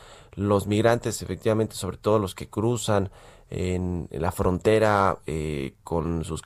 los migrantes efectivamente sobre todo los que cruzan en la frontera eh, con sus